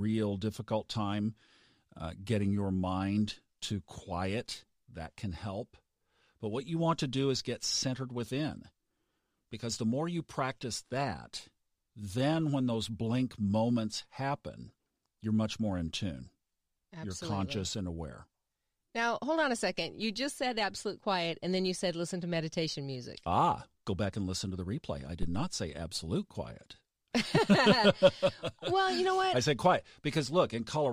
real difficult time uh, getting your mind to quiet, that can help. But what you want to do is get centered within. Because the more you practice that, then when those blink moments happen, you're much more in tune. Absolutely. You're conscious and aware. Now, hold on a second. You just said absolute quiet, and then you said listen to meditation music. Ah, go back and listen to the replay. I did not say absolute quiet. well, you know what? I said quiet because look, in